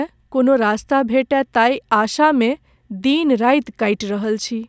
कोनो रास्ता भेटय ताहि आशामे दिन राति काटि रहल छी।